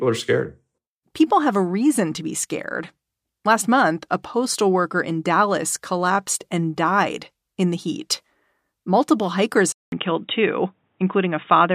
are scared people have a reason to be scared Last month, a postal worker in Dallas collapsed and died in the heat. Multiple hikers have been killed too, including a father